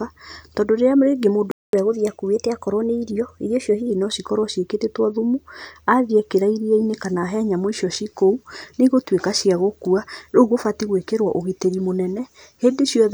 tondũ rĩrĩa mũndũ athiĩ akuĩte akorwo nĩ irio, irio icio hihi no cikorwo ciĩkĩrĩtwo thumu, athĩ ekĩra iria-inĩ kana ahe nyamũ icio ikũu, nĩcigũtwĩka cia gũkua, rĩu gũbatiĩ gwĩkĩrwo ũgitĩri mũnene, hĩndĩ ciothe